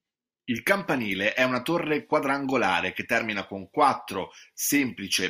Il campanile è una torre quadrangolare, che termina con quattro semplice